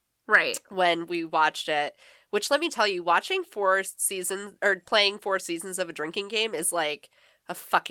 Right. When we watched it, which let me tell you, watching four seasons or playing four seasons of a drinking game is like a fucking